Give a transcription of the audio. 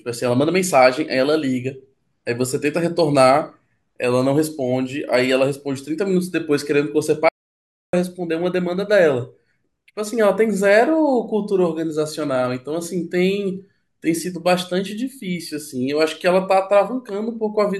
Tipo assim, ela manda mensagem, aí ela liga, aí você tenta retornar, ela não responde, aí ela responde 30 minutos depois, querendo que você pare responder uma demanda dela. Tipo assim, ela tem zero cultura organizacional, então assim, tem tem sido bastante difícil assim. Eu acho que ela tá atravancando um pouco a vida